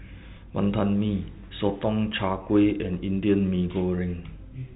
Wantan Mee Sotong Char Kway and Indian Mee Goreng